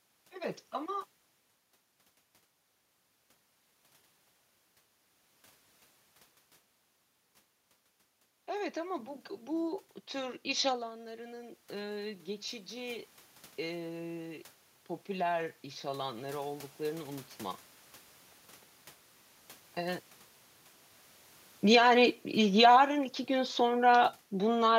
Evet ama Evet ama bu bu tür iş alanlarının e, geçici e, popüler iş alanları olduklarını unutma. E, yani yarın iki gün sonra bunlar